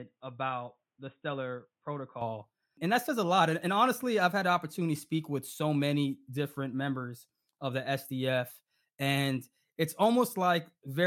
about the Stellar Protocol, and that says a lot. And, and honestly, I've had the opportunity to speak with so many different members of the SDF, and it's almost like very